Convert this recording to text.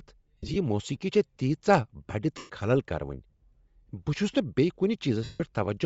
ز یہ موسیقی چھےٚ تیژاہ بڈِ تہٕ خلل کروٕنۍ۔ بہٕ چھس نہٕ بیٚیہ کنہٕ چیزس پیٹھ توجہ